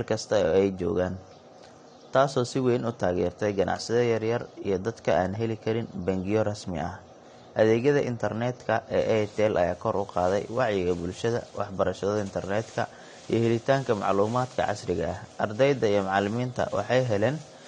kasta oo ay joogaan, taasoo si weyn u taageertay ganacsiyada yar-yar iyo dadka aan heli karin bangiyo rasmi ah. Adeegyada internet ka ee Airtel ayaa kor u qaaday wacyiga bulshada, waxbarashada internet ka, iyo helitaanka macluumaadka casriga ah. Ardayda iyo macallimiinta waxay heleen